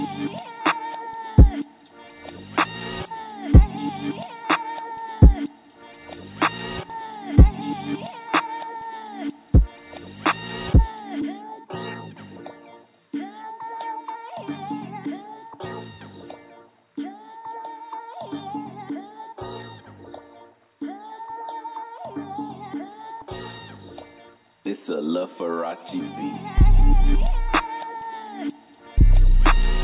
It's a La Farachi beat.